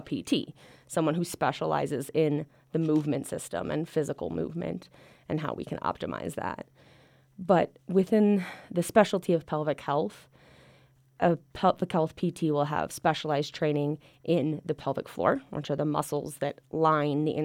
PT, someone who specializes in the movement system and physical movement and how we can optimize that. But within the specialty of pelvic health, a pelvic health PT will have specialized training in the pelvic floor, which are the muscles that line the